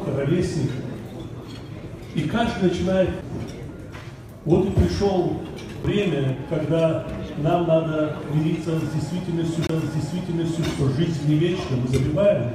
ровесника. И каждый начинает Вот и пришел, время, когда нам надо мириться с действительностью, что жизнь не вечна, мы забиваем